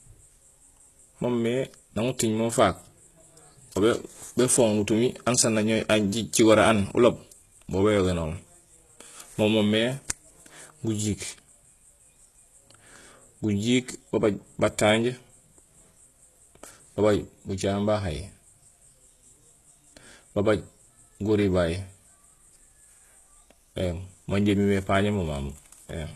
maamé naŋ utiiŋ mo ufaak mo bé-béfoŋo butumi anusaan aŋowé, jicigoré aan ulook mo béyogénool, mo moomé gujiik, babaj batanj, babaj bucaŋéén bahaay, babaj guribaay, éém man injé imiméé éém